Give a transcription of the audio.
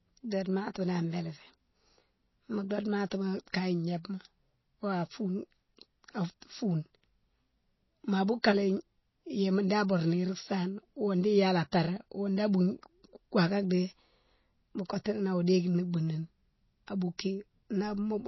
Domati dane béla fé, mo domati kagne gnébma o a foune, a foune ma boukalé yéma nda a boure nire sane o di yalé a taré, ndi a bou gouwaké di mo kotini awo dikini bouni, a boukine, na